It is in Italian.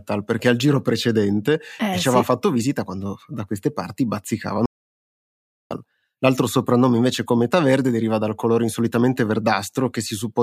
perché al giro precedente eh, ci aveva sì. fatto visita quando da queste parti bazzicavano L'altro soprannome invece cometa verde deriva dal colore insolitamente verdastro che si suppone